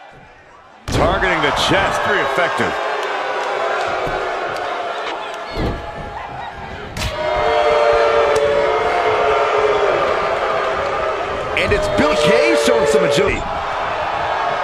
Targeting the chest, very effective. And it's Billie Kay showing some agility.